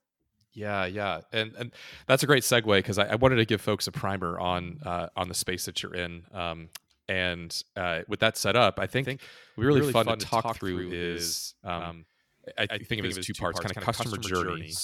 yeah, yeah, and and that's a great segue because I, I, wanted to give folks a primer on uh, on the space that you're in. Um, and uh, with that set up, I think we really fun to talk through is um, I think of it as two parts, kind of customer journey.